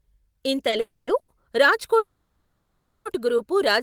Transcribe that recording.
ఇంతలో, రాజ్కోట్ గ్రూపు